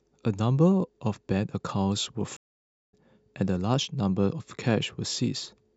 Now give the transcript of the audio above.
a number of bank accounts were and a large number of cash was seized